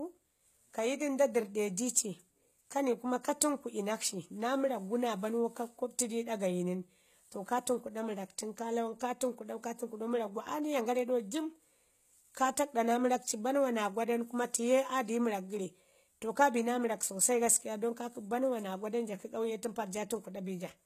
gu kayi du nda dərəɗe dici kani kuma ka tənkuɗi nakshi naa mərrak gu naa bannwau ka kwabtudu lda gayi nən to ka tumkuɗa mərrak tanu ka lawan əu ka tankuɗan mərr akgu aa niyan gara ii ɗau jum ka tak ɗa naa mərrak ci Bannwa naa gwadanu kuma tiye aa di mərrakgəri to kabi naa mərrak sosai gaskiya don bannura naa gwadanu ka kə jaanda kange tunu Parr jaa tumku da bijab